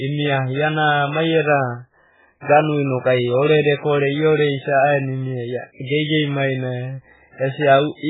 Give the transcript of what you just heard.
imia, iana mai eda gana nokuai ore da ekore ai iore sa, a’aenanai imia, geigei mai na esia,